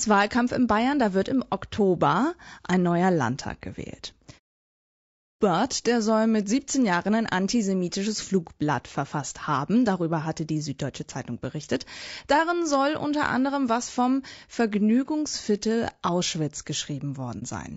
Wahlkampf in Bayern, da wird im Oktober ein neuer Landtag gewählt. Hubert, der soll mit 17 Jahren ein antisemitisches Flugblatt verfasst haben. Darüber hatte die Süddeutsche Zeitung berichtet. Darin soll unter anderem was vom Vergnügungsviertel Auschwitz geschrieben worden sein.